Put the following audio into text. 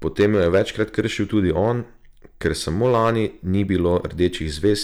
potem jo je večkrat kršil tudi on, ker samo lani ni bilo rdečih zvezd